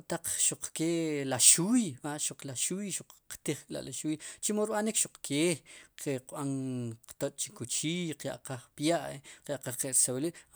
jab'taq xuq ke la xuuy, xuq la xuuy xuqke k'la' qtij ri xuuy che rb'anik xuq kee qb'an qtoch'chu kuchiiy qya'qaj pya' qya'qaj qe rceb'oyi'l